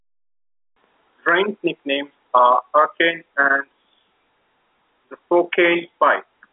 Draine's nicknames are "Hurricane" and "The Spokane Spike".